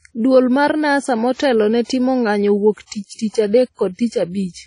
Duol mar NASA motelo ne timo ng'anyo wuok tich, tich adek kod tich abich